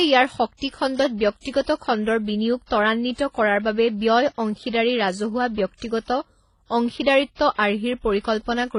ইয়াৰ শক্তি খণ্ডত ব্যক্তিগত খণ্ডৰ বিনিয়োগ ত্বৰান্বিত কৰাৰ বাবে ব্যয় অংশীদাৰী ৰাজহুৱা ব্যক্তিগত অংশীদাৰিত্ব আৰ্হিৰ পৰিকল্পনা